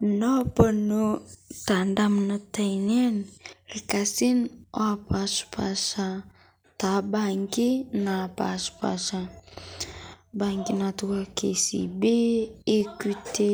noponu tandamunot ainen lkazin opashpasha tabanki napashpasha banki natua kcb, equity,